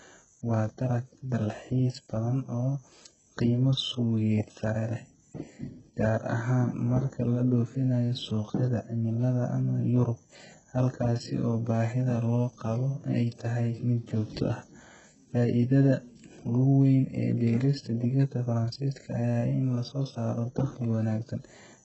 waa talag dalxis badhan oo qiymo suqyo sare leh gar ahan marki ladofinayo suqyada cimilada europe halkasi oo bahida loqabo aay tahay mid jogto ah faidadda aay ledahay berista digirta fransiska aya ah ini lasosaro daqli wanagsan,